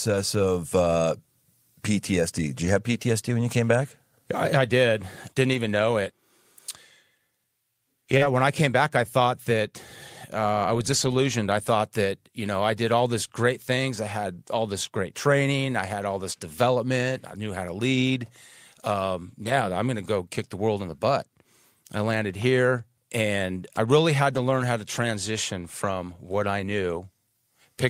of uh, PTSD? Did you have PTSD when you came back? I, I, did. Didn't even know it. Yeah, when I came back, I thought that uh, I was disillusioned. I thought that you know I did all this great things. I had all this great training. I had all this development. I knew how to lead. Um, yeah, I'm going to go kick the world in the butt. I landed here. And I really had to learn how to transition from what I knew, pick